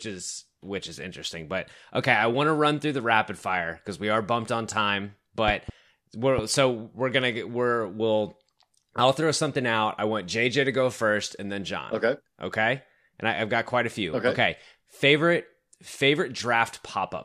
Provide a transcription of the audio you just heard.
is which is interesting. But okay, I want to run through the rapid fire because we are bumped on time, but we're, so we're gonna get we're we'll I'll throw something out. I want JJ to go first and then John. Okay. Okay. And I, have got quite a few. Okay. okay. Favorite favorite draft pop up